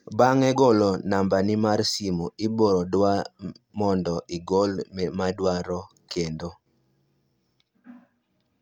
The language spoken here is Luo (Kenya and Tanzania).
bang'e golo nambi mar simu ibo dwa mondo igol maidwaro keto